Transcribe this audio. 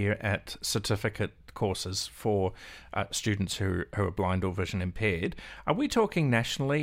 here at certificate courses for uh, students who, who are blind or vision impaired. Are we talking nationally